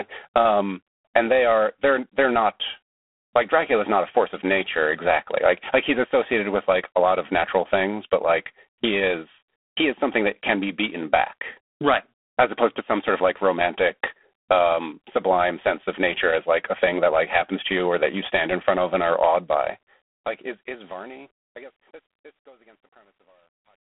Um, and they are they're they're not like Dracula is not a force of nature exactly. Like like he's associated with like a lot of natural things, but like he is he is something that can be beaten back, right? As opposed to some sort of like romantic um, sublime sense of nature as like a thing that like happens to you or that you stand in front of and are awed by. Like, is is Varney? I guess this this goes against the premise of our podcast